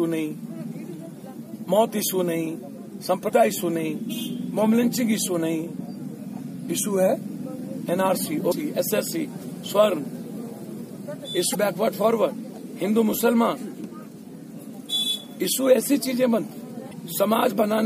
नहीं मौत इशू नहीं सांप्रदायिकता इशू नहीं मोमलिंचिंग इशू नहीं इशू है एनआरसी ओबीसी एसएससी स्वर्ण इशू बैकवर्ड फॉरवर्ड हिंदू मुसलमान इशू ऐसी चीजें बनती समाज बनाने